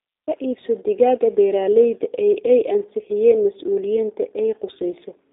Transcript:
Ka iibso digaagga beeralayda ee ay ansixiyeen masuuliyiinta ay khusayso.